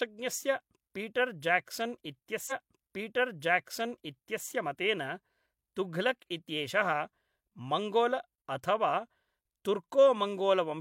इतिहासज्ञस्य Peter Jackson इत्यस्य मतेन तुघलक् इत्येषः मंगोलअथवा तुर्कोमङ्गोलवंशजः